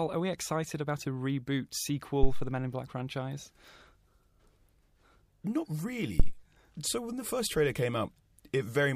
are we excited about a reboot sequel for the Men in Black franchise? Not really. So when the first trailer came out, it very